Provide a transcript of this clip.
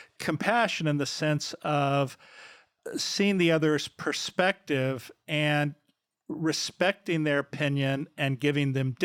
compassion in the sense of seeing the other's perspective and respecting their opinion and giving them